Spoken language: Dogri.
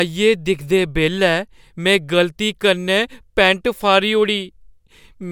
लाइयै दिखदे बेल्लै में गलती कन्नै पैंट फाड़ी ओड़ी।